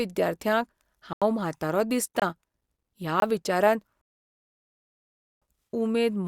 विद्यार्थ्यांक हांव म्हातारो दिसत ह्या विचारान उमेद